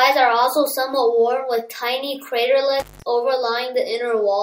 sides are also somewhat worn, with some tiny craterlets overlying the inner